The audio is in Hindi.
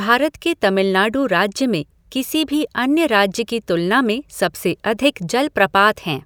भारत के तमिलनाडु राज्य में किसी भी अन्य राज्य की तुलना में सबसे अधिक जलप्रपात हैं।